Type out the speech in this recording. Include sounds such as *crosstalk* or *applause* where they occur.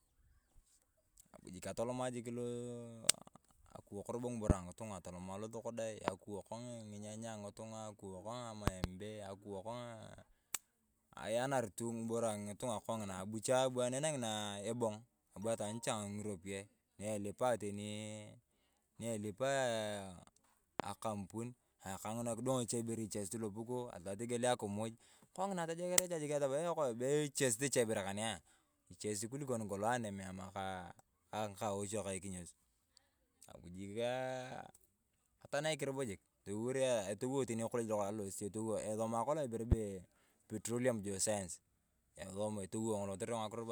Abu jik atolomaa akiwok robo ng’iboro angitung’a, atolomaa losok dee ewok ng’inyanyae ng'itung'a, akiwok ng’amaembe, akiwok aah aenar tu ng’iboro angitung’a kong’ina abu cha anang’i ebok elipu chang ng'iropiyae nu elipaa teni nu elipaa akampun kidong cha ibere ichesit lopuko togielea akimuj. Kong’ina tojeker jik atamaa bee ichesit cha ibere kane a ichesit kulikoo ni kolong anem amaa kaa *unintelligible* jikia atanaik robo jik toliwor etowo tani ekolej lo kolong alosit etowo. Esomae kolong ayong ibere bee petroleam jeosaens. Esoma etowo kolong kotere ng’akiro